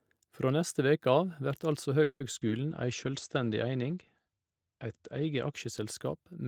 Frå neste veke av vert altså høgskulen ei sjølvstendig eining, eit eige aksjeselskap